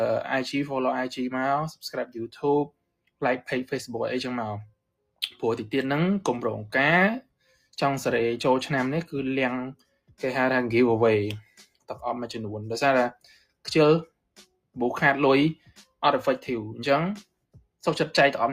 IG follow IG មក subscribe YouTube like page Facebook អីចឹងមកព្រោះទីទៀតហ្នឹងកម្រងការចង់សេរីចូលឆ្នាំនេះគឺលៀងគេហៅថា give away ទឹកអប់មួយចំនួនដោយសារថាខ្ជិលបូខាតលុយអត់ effective អញ្ចឹងសុខចិត្តចែកទៅអប់